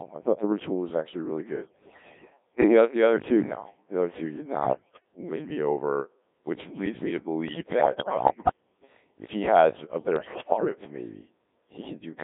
I thought the ritual was actually really good. Mm-hmm. The the other two no. The other two did not win me over, which leads me to believe that um, if he has a better script, maybe he can do